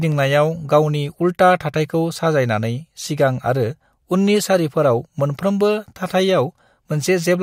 गिदिंनायाव गावनि उल्टा थाथाइखौ साजायनानै सिगां आरो उननि सारिफोराव मोनफ्रोमबो थाथाइआव मोनसे